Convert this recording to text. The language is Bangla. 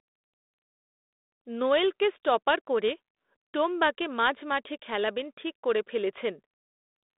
নোয়েলকে স্টপার করে টোম্বাকে মাঝমাঠে খেলাবেন ঠিক করে ফেলেছিলেন